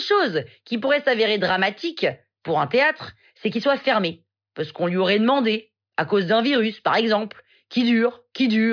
chose qui pourrait s'avérer dramatique pour un théâtre, c'est qu'il soit fermé, parce qu'on lui aurait demandé, à cause d'un virus par exemple, qui dure, qui dure